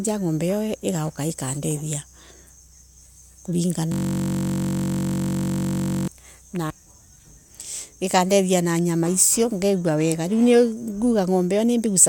ngombe io igauka ikandethia na nyama ngeigua wega riu niliu nguga ngombe io nimbegusaga